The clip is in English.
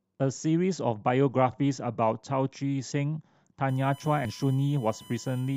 a series of biographies about Chao Tzee Sing Tanya Chua and Sun Yee was recently